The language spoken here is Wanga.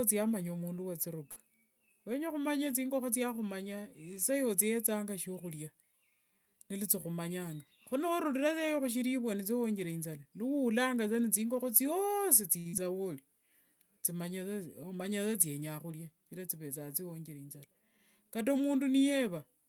thiamanya mundu wathiruka isa yothiyethanga shiokhuria thikhumanyanga khunorurira saa erya khusirivwa nithiva nithiwonjere inzala niulanga saa nthingokho thiosi thitha wori, manya sa thinyanga khuria shichira thivethanga nithiwonjere inzala kata mundu niyeva